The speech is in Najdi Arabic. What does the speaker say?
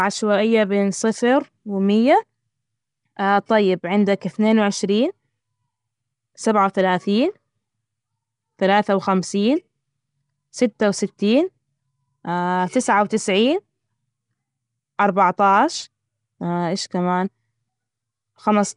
عشوائية بين صفر ومائة، طيب عندك اثنين وعشرين. سبعة وثلاثين، ثلاثة وخمسين، ستة وستين تسعة وتسعين. اربعة عشر إيش كمان؟ خمسة